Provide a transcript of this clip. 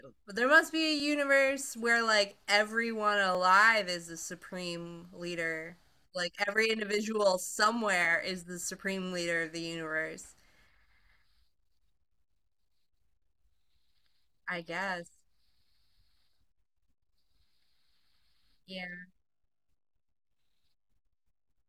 there must be a universe where like everyone alive is the supreme leader. Like every individual somewhere is the supreme leader of the universe, I guess. Yeah.